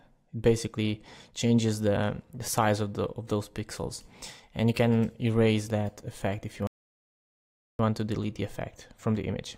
it basically changes the, the size of the of those pixels and you can erase that effect if you you want to delete the effect from the image